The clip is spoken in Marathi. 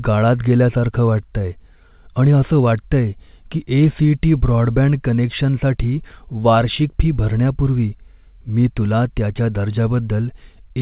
गाळात गेल्यासारखं वाटतंय आणि असं वाटतंय की ए.सी.टी. ब्रॉडबँड कनेक्शनसाठी वार्षिक फी भरण्यापूर्वी मी तुला त्याच्या दर्जाबद्दल